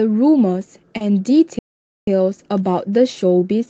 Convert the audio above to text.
rumours and details about the showbiz